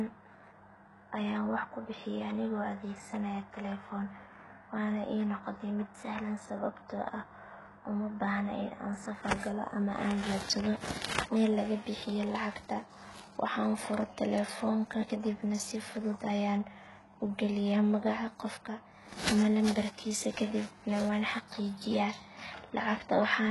ayaan wax ku bixiyay anigoo adeegsanaya telefoon waana ii noqotay mid sahlan sababtoo ah uma baahna in aan safar galo ama aan raadsado meel laga bixiyo lacagta waxaan furo telefoonka kaddibna si fudud ayaan u galiyaa magaca qofka ama lambarkiisa kadibna waan xaqiijiyaa lacagta waxaana